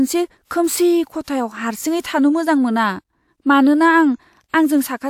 मोनसे खोमसि खथायाव हारसिङै थानो मोजां मोना, मानोना आं आंजों